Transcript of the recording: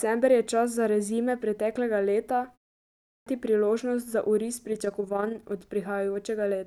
December je čas za rezime preteklega leta, hkrati priložnost za oris pričakovanj od prihajajočega